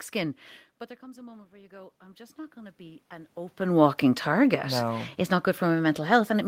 skin. But there comes a moment where you go, I'm just not going to be an open walking target. No. It's not good for my mental health. And it